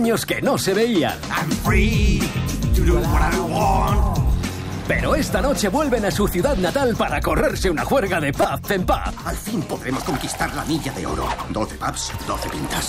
años que no se veían. I'm free pero esta noche vuelven a su ciudad natal para correrse una juerga de pub en pub. Al fin podremos conquistar la milla de oro. 12 pubs, 12 pintas.